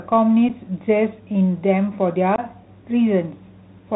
communist zest in them for their reasons for